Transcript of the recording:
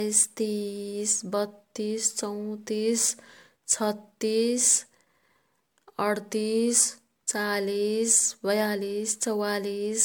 तिस, बत्तिस, चौतिस, छत्तिस, अरतिस, चालिस, बयालिस, चौवालिस,